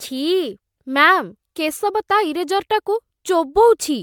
ଛିଃ! ମ୍ୟା'ମ୍, କେଶବ ତା' ଇରେଜରଟାକୁ ଚୋବଉଛି ।